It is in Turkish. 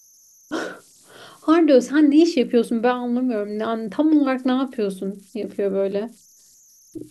Har sen ne iş yapıyorsun ben anlamıyorum. Yani tam olarak ne yapıyorsun? Yapıyor böyle.